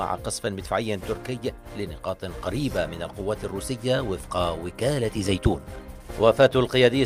قصف مدفعي تركي لنقاط قريبة من القوات الروسية وفق وكالة زيتون وفاة القيادي